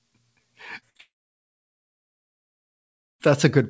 that's a good